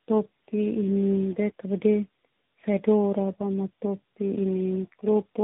Topi ini vedora, boma topi ini lupuk,